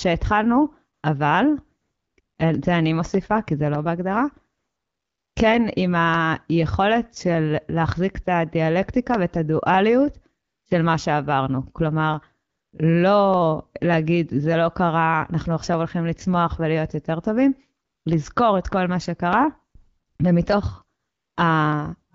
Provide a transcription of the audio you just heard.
שהתחלנו, אבל, את זה אני מוסיפה, כי זה לא בהגדרה, כן עם היכולת של להחזיק את הדיאלקטיקה ואת הדואליות של מה שעברנו. כלומר, לא להגיד, זה לא קרה, אנחנו עכשיו הולכים לצמוח ולהיות יותר טובים, לזכור את כל מה שקרה, ומתוך